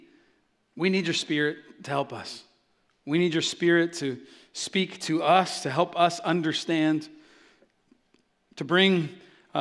we need your spirit to help us. We need your spirit to speak to us, to help us understand, to bring